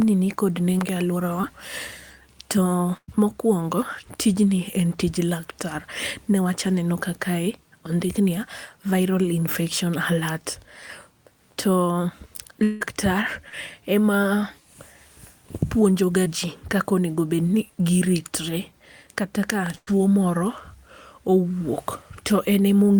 nikod nengo e alworawa, to mokwongo tijni en tij laktar. Newach aneno ka kae ondikniya viral infection aler. To laktar ema puonjo ga ji kaka onego bed ni giritore kata ka two moro owuok to en ema